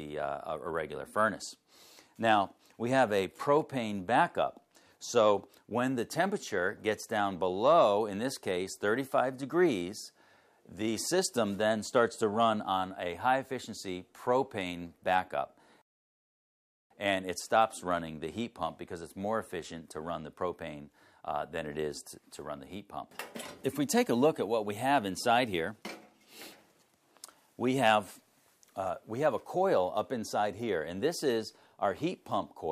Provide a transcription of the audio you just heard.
the, uh, a regular furnace. Now, we have a propane backup so when the temperature gets down below, in this case, 35 degrees, the system then starts to run on a high efficiency propane backup and it stops running the heat pump because it's more efficient to run the propane uh, than it is to, to run the heat pump. If we take a look at what we have inside here, we have, uh, we have a coil up inside here and this is our heat pump